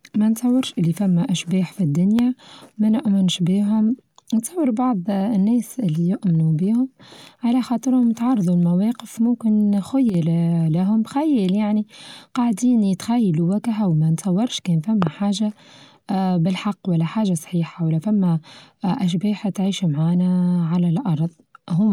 منتصورش باللي فما أشباح في الدنيا ما نؤمنش بيهم نتصور بعض الناس اللي يؤمنوا بيهم على خاطرهم يتعرضوا لمواقف ممكن خيل لهم خيل يعني قاعدين يتخيلوا واقعة وما نتصورش كان ثما حاچة آآ بالحق ولا حاجة صحيحة ولا فما آآ أشباح تعيش معانا على الأرض هم